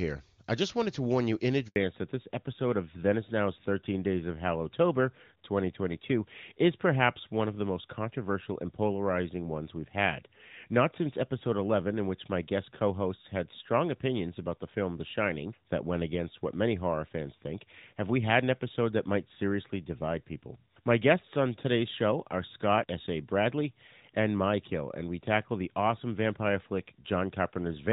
here. I just wanted to warn you in advance that this episode of Then Is Now's 13 Days of Hallowtober 2022 is perhaps one of the most controversial and polarizing ones we've had. Not since episode 11, in which my guest co hosts had strong opinions about the film The Shining, that went against what many horror fans think, have we had an episode that might seriously divide people. My guests on today's show are Scott S.A. Bradley and Mike Hill, and we tackle the awesome vampire flick John Carpenter's